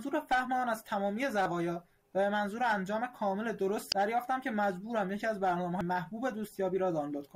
منظور فهم آن از تمامی زوایا و به منظورانجام کامل و درست دریافتم که مجبورم یکی از برنامههای محبوب دوستیابی را دانلود